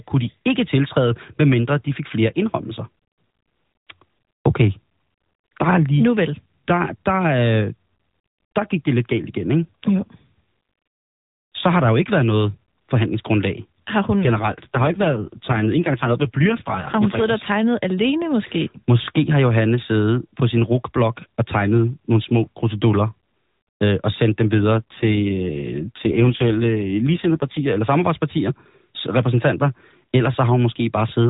kunne de ikke tiltræde, medmindre de fik flere indrømmelser. Okay. Der er lige... Nu vel. Der, der, øh, der gik det lidt galt igen, ikke? Jo. Så har der jo ikke været noget forhandlingsgrundlag har hun... Generelt. Der har jo ikke været tegnet, engang tegnet op med blyerstreger. Har hun siddet og tegnet alene måske? Måske har Johanne siddet på sin rugblok og tegnet nogle små kruseduller øh, og sendt dem videre til, øh, til eventuelle ligesindede partier eller samarbejdspartier, repræsentanter. Ellers så har hun måske bare siddet